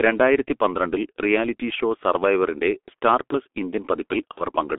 രണ്ടായിരത്തി പന്ത്രണ്ടിൽ , reality show സർവൈവറിന്റെ സ്റ്റാർ പ്ലസ് ഇന്ത്യൻ പതിപ്പിൽ അവർ പങ്കെടുത്തു.